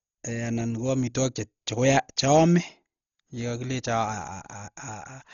anan ko amitwogik che chokoi chaame yekakilecho a- a- a-